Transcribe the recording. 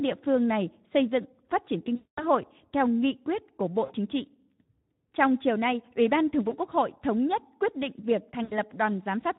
địa phương này xây dựng phát triển kinh hội theo nghị quyết của Bộ Chính trị. Trong chiều nay, Ủy ban Thường vụ Quốc hội thống nhất quyết định việc thành lập đoàn giám sát